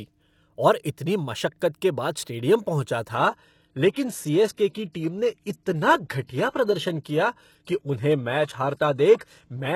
और इतनी मशक्कत के बाद स्टेडियम पहुंचा था, लेकिन सी.एस.के. की टीम ने इतना घटिया प्रदर्शन किया कि उन्हें मैच हारता देख मैं